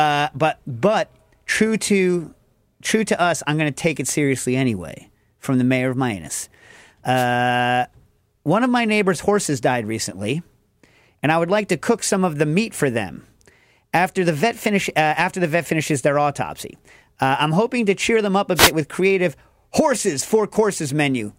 uh, but but true to true to us, I'm going to take it seriously anyway. From the mayor of my anus. Uh, one of my neighbor's horses died recently, and I would like to cook some of the meat for them after the vet finish uh, after the vet finishes their autopsy. Uh, I'm hoping to cheer them up a bit with creative horses four courses menu.